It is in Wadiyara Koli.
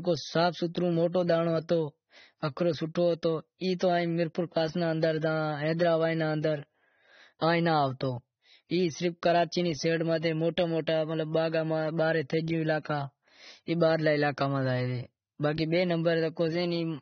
دہاڑے